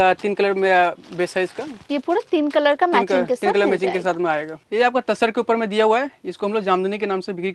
तीन कलर में बेस है इसका ये पूरा तीन कलर का मैचिंग के साथ कलर मैचिंग के साथ में आएगा ये आपका तसर के ऊपर में दिया हुआ है इसको हम लोग जामदनी के नाम से बिक्री